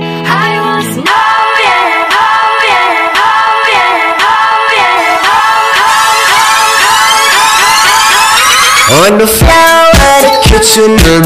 On the floor of the kitchen and